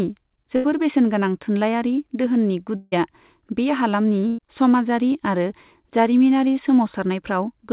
जोबोर बेसेनगोनां थुनलाइयारि दोहोननि गुदिया बे हालामनि समाजारि आरो जारिमिनारि सोमावसारनायफ्राव